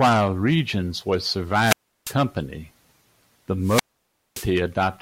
While Regions was surviving company, the adopted